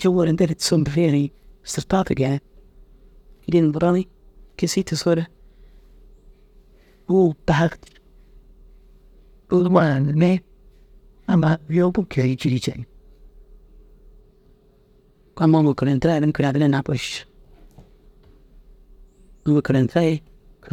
Nceŋore nter kisii tiisoore amma bîyoo buru kîzei cîrii cen. Amma nuŋu kirai ntiraa i uŋgo kiraintiraa ye